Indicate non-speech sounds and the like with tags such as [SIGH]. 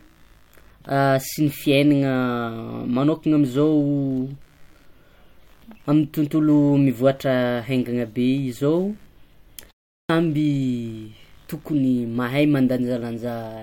[HESITATION] sy ny fiaignana magnokana amizao, amin'ny tontolo mivoatra aingana be izao samby tokony mahay mandanjalanja